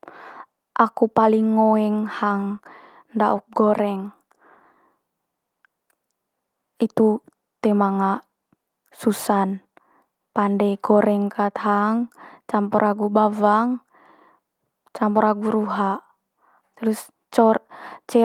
Aku paling ngoeng hang nda'uk goreng, itu toe manga susa'n pande goreng kat hang, campur agu bawang, campur agu ruha. Terus cor-